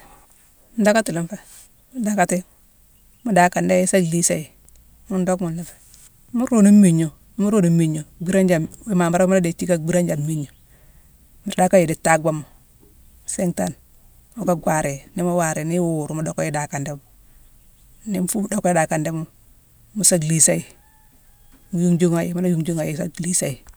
Ndaakati la nféé. Ndaakati, mu daakadéyi, sa lhiisa yi, ghune dock ghuna nféé. Mu ruune mmiigna, mu ruune mmiigna, biranji-an-imamburama mu la déye jické bhiranji an miigna, dhacka yi di taabhuma siintane, mu ka gwar yi. Ni mu war yi, ni wuuru, mu docka yi daakadéma. Ni-fu-docka yi daakadéma, mu sa lhiisa yi, yungh yungha yi. Mu la yungh yungha yi, sa lhiisa yi.